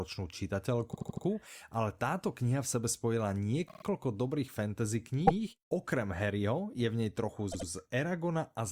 čitateľku, ale táto kniha v sebe spojila niekoľko dobrých fantasy kníh. Okrem Harryho je v nej trochu z Eragona a